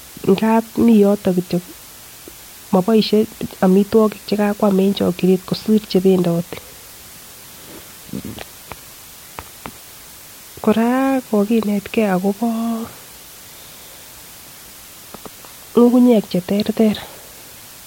ngab mi yoto kityog moboishe amitwogik che kakwam, en chokinet kosir chebendoti. Kora koginetke agobo ng'ung'unyek che terter